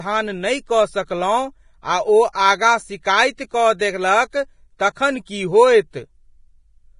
नहि कऽ सकलहुँ आ ओ आगाँ सिकाइत कऽ देलक तखन की होयत?